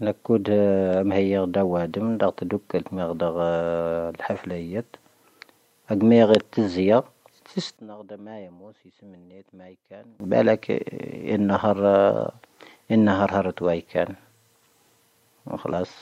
ⵍⴰⴽ ⴽⵓⴷ ⵀⵎⵀⴰⵉⴰ ⵔⴷⴰⵡⴰⴷ ⵎⵏⴷⴰ ⵏⴷⴰ ⵏⴷⴰ ⵜⴰⴷⵓⴽⴽⴰⵍⵜ ⵎⵏⴷⴰ ⵔⴷⴰⴳⵀ ⴰⵍ-ⵀⴰⴼⵍⴰⵉⵢⴰⵜ. ⴰⴳⵎⴻⵢⵔⴻ ⵜⵜⵉⵣⵉⴰ. ⵜⵙⵉⵙⵜ ⵏⴰⵔⴷⴰⵎⴰⵢⴰⵎ ⵎⵡoⵙ ⵢⵉⵙⵉⵎⵏⴰⵢⴰⵜ ⵎⴰⵉⴽⴰⵏ. ⴱⴰ'ⴰ ⵍⴰⴽ ⵉ ⵏⵏⴰ ⵀⴰⵔⴰ. ⵏⵏⴰ ⵀⴰⵔ ⵀⴰⵔⴰⵜ ⵡⴰⵉⴽⴰⵏ. ⵎⵡoⴽⵍⴰⵙ.